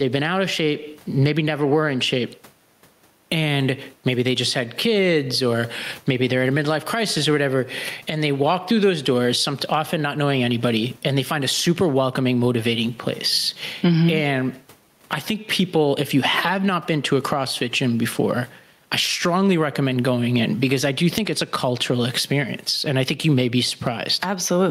they've been out of shape, maybe never were in shape, and maybe they just had kids or maybe they're in a midlife crisis or whatever and they walk through those doors some often not knowing anybody and they find a super welcoming motivating place mm-hmm. and i think people if you have not been to a crossfit gym before i strongly recommend going in because i do think it's a cultural experience and i think you may be surprised absolutely